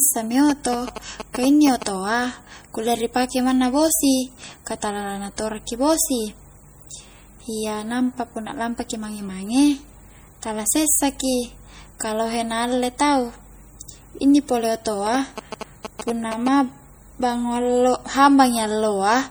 nassami oto, ka inni otoa kulle ri pake manna bosi, ka tala na na tora ki bosi iya nampa punna lampa ki mange-mange tala sessa ki, ka lohe na alle tau inni pole otoa punna hambangi alloa,